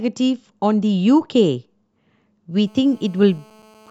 negative on the U K we think it will